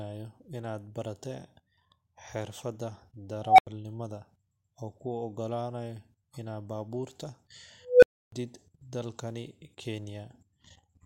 in aad barate xirfada darawal nimada oo kuu ogolanaayo inaad baaburta wadid dalkani kenya ,